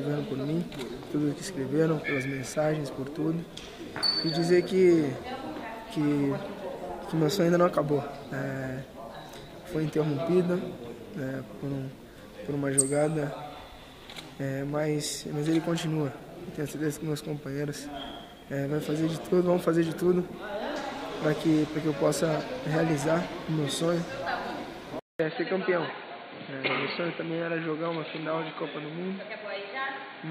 tiveram por mim, tudo que escreveram, pelas mensagens, por tudo. E dizer que, que, que meu sonho ainda não acabou. É, foi interrompida é, por, um, por, uma jogada, é, mas, mas ele continua. Tenho certeza que meus companheiros é, vai fazer de tudo, vão fazer de tudo para que, que eu possa realizar o meu sonho, que é ser campeão. Né? Meu sonho também era jogar uma final de Copa do Mundo,